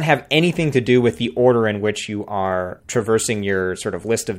have anything to do with the order in which you are traversing your sort of list of